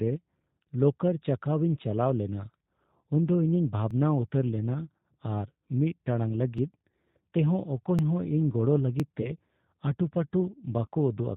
ᱨᱮ ᱞᱚᱠᱟᱨ ᱪᱟᱠᱟᱣ ᱤᱧ ᱪᱟᱞᱟᱣ ᱞᱮᱱᱟ ᱩᱱᱫᱚ ᱤᱧᱤᱧ ᱵᱷᱟᱵᱽᱱᱟ ᱩᱛᱟᱹᱨ ᱞᱮᱱᱟ ᱟᱨ ᱢᱤᱫ ᱴᱟᱲᱟᱝ ᱞᱟᱹᱜᱤᱫ ᱛᱮᱦᱚᱸ ᱚᱠᱚᱭ ᱦᱚᱸ ᱤᱧ ᱜᱚᱲᱚ ᱞᱟᱹᱜᱤᱫ ᱟᱴᱩᱼᱯᱟᱹᱴᱩ ᱵᱟᱠᱚ ᱩᱫᱩᱜ